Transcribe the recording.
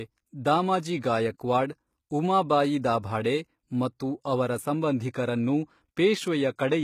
ದಾಮಾಜಿ ಗಾಯಕ್ವಾಡ್, ಉಮಾಬಾಯಿ ದಾಭಾಡೆ ಮತ್ತು ಅವರ ಸಂಬಂಧಿಕರನ್ನು ಪೇಶ್ವೆಯ